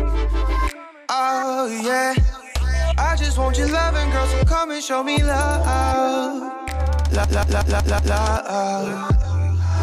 Oh, yeah. I just want your loving, girl, so come and show me love. Love